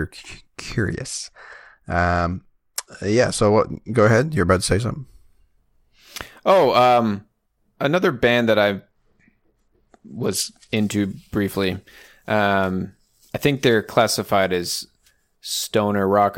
c- curious. Um, yeah. So what, go ahead. You're about to say something. Oh, um, another band that I was into briefly. Um, I think they're classified as stoner rock